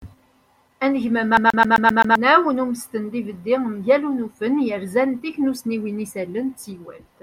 anegmam aɣelnaw n umesten d yibeddi mgal unufen yerzan tiknussniwin n yisallen d teywalt